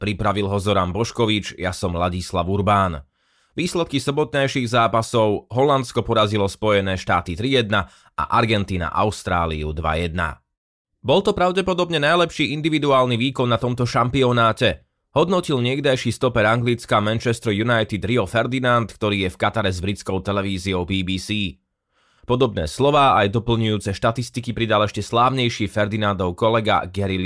pripravil ho Zoran Boškovič, ja som Ladislav Urbán. Výsledky sobotnejších zápasov Holandsko porazilo Spojené štáty 3-1 a Argentina Austráliu 2-1. Bol to pravdepodobne najlepší individuálny výkon na tomto šampionáte. Hodnotil niekdajší stoper Anglická Manchester United Rio Ferdinand, ktorý je v Katare s britskou televíziou BBC. Podobné slova aj doplňujúce štatistiky pridal ešte slávnejší Ferdinandov kolega Gary